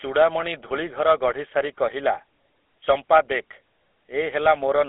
ଚୂଡ଼ାମଣି ଧୂଳିଘର ଗଢ଼ିସାରି କହିଲା, ଚମ୍ପା ଦେଖ୍, ଏ ହେଲା ମୋର